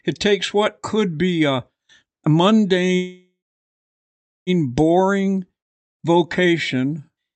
It takes what could be a mundane, boring vocation,